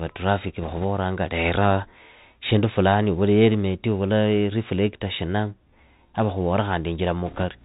trafiki vakhuvolanga lera shindu fulani uvula iriflekta shina, avakhuvora khandi injila mukari.